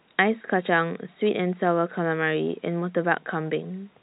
Ice Kachang Sweet and Sour Calamari and Murtabak Kambing